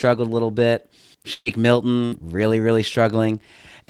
struggled a little bit. Shake Milton really, really struggling.